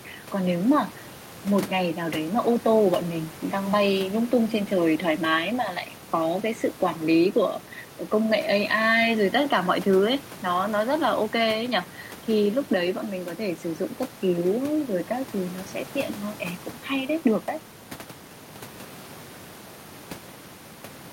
Còn nếu mà một ngày nào đấy mà ô tô của bọn mình đang bay lung tung trên trời thoải mái mà lại có cái sự quản lý của công nghệ AI rồi tất cả mọi thứ ấy nó nó rất là ok ấy nhở thì lúc đấy bọn mình có thể sử dụng cấp cứu rồi các thứ nó sẽ tiện hơn ê cũng hay đấy được đấy